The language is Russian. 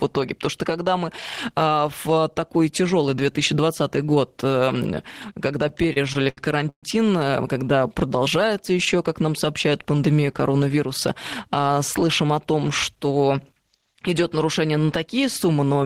в итоге? Потому что когда мы э, в такой тяжелый 2020 год, эм, когда пережили карантин, когда продолжается еще, как нам сообщают, пандемия коронавируса, слышим о том, что идет нарушение на такие суммы, но,